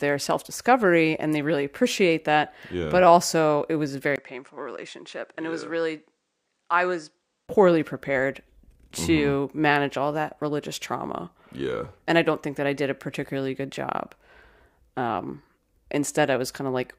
their self discovery, and they really appreciate that. Yeah. But also, it was a very painful relationship, and yeah. it was really, I was poorly prepared to mm-hmm. manage all that religious trauma. Yeah, and I don't think that I did a particularly good job. Um, instead, I was kind of like,